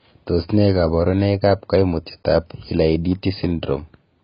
Tos nee koborunoikab koimutietab hilaiditi syndrome?